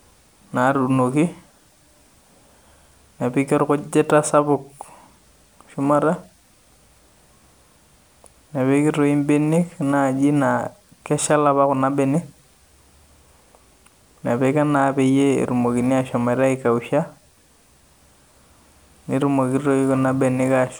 naatunoki, nepiki olkujita sapuk shumata, nepiki toi mbenek naji naa keshal apa kuna bene, nepiki naa peyie etumokini ashomoita aikausha, netumoki toi kuna benek